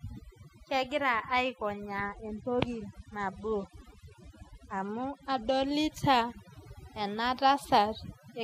kegira aikonyaa entoki nabo. amu adolita ena tasat